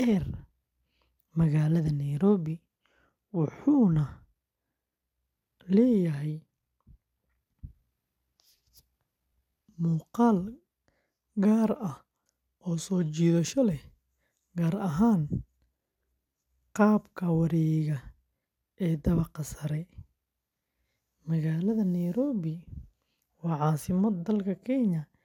magaalada Nairobi, wuxuuna leeyahay muuqaal gaar ah oo soo jiidasho leh, gaar ahaan qaabka wareega ee dabaqa sare. Magaalada Nairobi waa caasimadda dalka Kenya